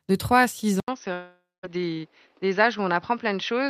de 3 à 6 ans, c'est vrai des, âges où on apprend plein de choses, mais ça,